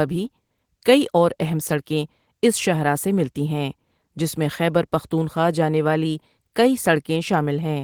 بھی کئی اور اہم سڑکیں اس شاہراہ سے ملتی ہیں جس میں خیبر پختون خواہ جانے والی کئی سڑکیں شامل ہیں۔